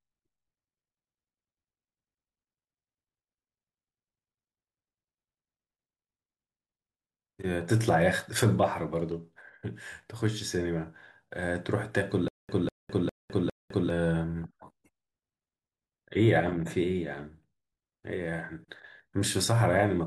تطلع يخت في البحر برضو تخش سينما آه، تروح تاكل آم، إيه يا عم في إيه يا عم إيه يا عم مش في صحراء يعني ما